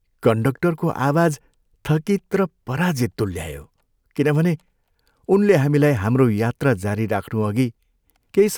कन्डक्टरको आवाज थकित र पराजित तुल्यायो किनभने उनले हामीलाई हाम्रो यात्रा जारी राख्नुअघि केही